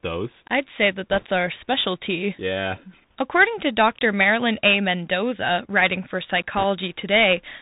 those. I'd say that that's our specialty. Yeah. According to Dr. Marilyn A. Mendoza, writing for Psychology Today,